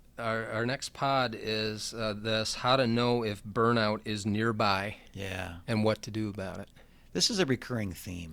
our, our next pod is uh, this how to know if burnout is nearby yeah and what to do about it this is a recurring theme